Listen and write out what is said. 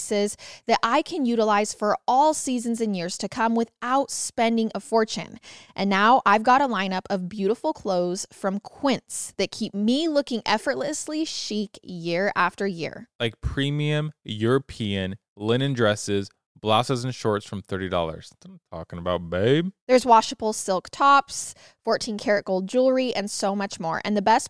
pieces that I can utilize for all seasons and years to come without spending a fortune. And now I've got a lineup of beautiful clothes from Quince that keep me looking effortlessly chic year after year. Like premium European linen dresses blouses and shorts from $30. I'm talking about, babe. There's washable silk tops, 14 karat gold jewelry, and so much more. And the best